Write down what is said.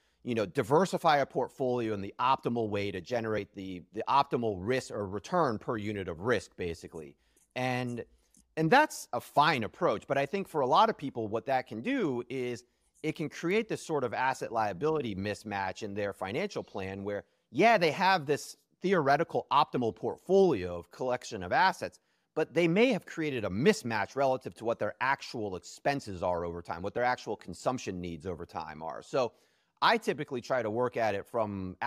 you know diversify a portfolio in the optimal way to generate the the optimal risk or return per unit of risk, basically, and and that's a fine approach. But I think for a lot of people, what that can do is it can create this sort of asset liability mismatch in their financial plan where, yeah, they have this theoretical optimal portfolio of collection of assets, but they may have created a mismatch relative to what their actual expenses are over time, what their actual consumption needs over time are. So I typically try to work at it from